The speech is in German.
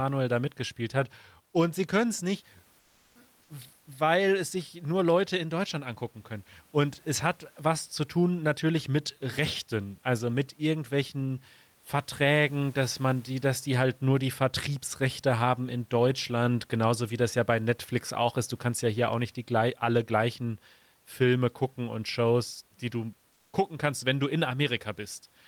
Manuel da mitgespielt hat. Und sie können es nicht, weil es sich nur Leute in Deutschland angucken können. Und es hat was zu tun natürlich mit Rechten, also mit irgendwelchen Verträgen, dass man die, dass die halt nur die Vertriebsrechte haben in Deutschland, genauso wie das ja bei Netflix auch ist. Du kannst ja hier auch nicht die alle gleichen Filme gucken und Shows, die du gucken kannst, wenn du in Amerika bist.